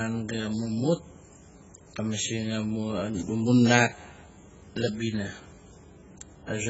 raan ga mumut, ka masing amun nat labina. Aza